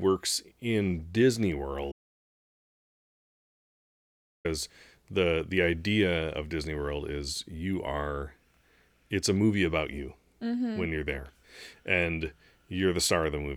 works in Disney World because the the idea of Disney World is you are it's a movie about you mm-hmm. when you're there. And you're the star of the